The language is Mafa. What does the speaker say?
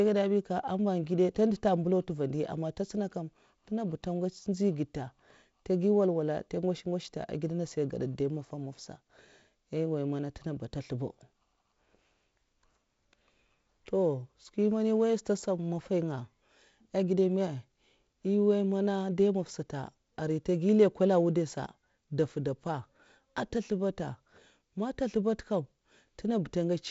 tègyè bi ka amba gi dè ndi ngidè ta mbalau tè va ni kaba ama tètsèna kam tè nènga ntè ngèch nzi gèd tè a gidè nasa èh gèd tasa dèi mafa ai mana tènga tè slubow''''''' toh skwi mèna n woy nga mafahi nga a gidè èh woy mana aranta sata arai tè gi lènquènè' a wudai sa da futa npa ata slobow ta manat kam anga